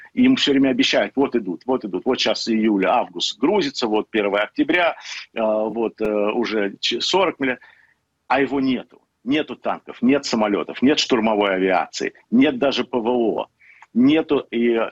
им все время обещают, вот идут, вот идут, вот сейчас июля, август грузится, вот 1 октября, э, вот э, уже 40 миллионов, а его нету. Нету танков, нет самолетов, нет штурмовой авиации, нет даже ПВО нету, и